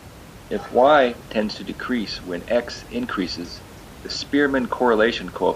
If "Y" tends to decrease when "X" increases, the Spearman correlation